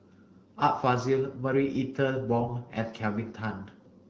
Art Fazil Marie Ethel Bong and Kelvin Tan